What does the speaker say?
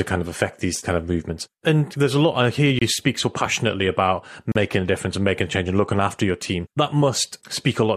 kind of affect these kind of movements. And there's a lot, I hear you speak so passionately about making a difference and making a change and looking after your team. That must speak a lot